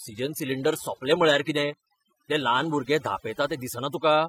Oxygen cylinder सोंपले म्हळ्यार कितें? तें ल्हान भुरगें धांपेता तें दिसना तुका?